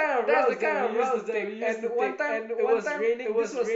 that's the kind of routes that we used to take and one time it was